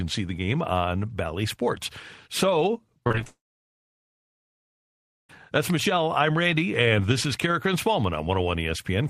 can see the game on Bally Sports. So Bernie That's Michelle. I'm Randy, and this is Karraker Smallman on 101 ESPN.